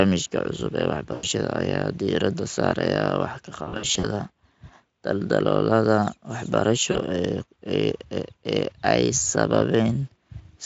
Barnaamijyada cusub eewaxbarashada ayaa diiradda saaraya wax ka qabashada daldaloolada waxbarasho ee ay sababeen